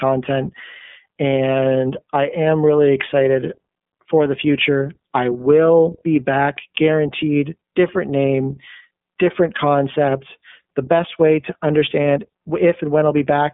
content. And I am really excited for the future. I will be back guaranteed, different name, different concept. The best way to understand if and when I'll be back